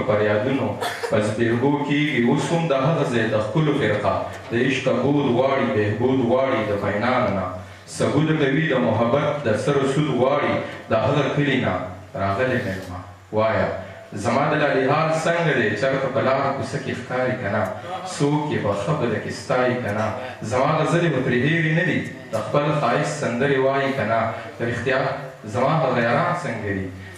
فریادونو په زبېرګو کېږي اوس هم د هغه ځای د ښکلو فرقه د عشق بود غواړي بهبود غواړي د بینانو نه سبود کوي د محبت د سر سود غواړي د هغه کلي نه راغلی مېلمه وایا زما د لالهار څنګه دی چرته بلا کوڅه کې ښکاري که نه څوک یې به خبره کې ستایي که نه زما غزلې به پرې هېرې نه دي د خپل ښایست سندرې وایي که نه رښتیا زما هغه یاران څنګه دي